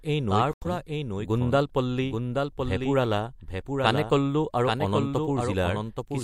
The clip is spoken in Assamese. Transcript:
তাৰ পৰা এই নৈখন গুণ্ডালপল্লী, ভেপুৰালা, কানেকল্লু আৰু অনন্তপুৰ জিলাৰ